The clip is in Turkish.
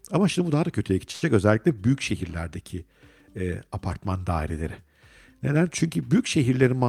Ama şimdi bu daha da kötüye gidecek özellikle büyük şehirlerdeki e, apartman daireleri. Neden? Çünkü büyük şehirlerin